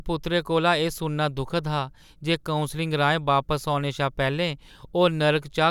पुत्तरै कोला एह् सुनना दुखद हा जे कौंसलिङ राहें बापस औने शा पैह्‌‌‌लें ओह् नर्क चा